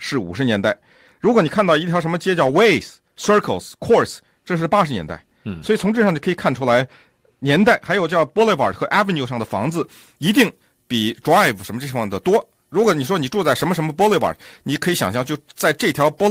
是五十年代。如果你看到一条什么街叫 w a y s c i r c l e s c o u r s s 这是八十年代。嗯，所以从这上就可以看出来年代。还有叫 boulevard 和 avenue 上的房子，一定比 drive 什么地方的多。如果你说你住在什么什么 Boulevard，你可以想象，就在这条 Boulevard